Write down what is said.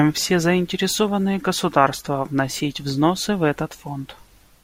все заинтересованные государства вносить взносы в этот Фонд.